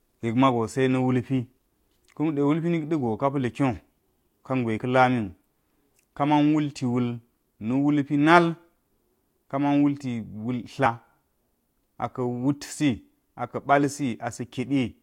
yek mago se na wulpi, kumɗe wulpi nik ɗa̱go ka pa̱l kyo ka̱ngwe ka lami wu. Kaman wulti wul na wulpi nal, kaman wulti wul tla, aka̱ wutsi, aka ɓalsi asa kiɗi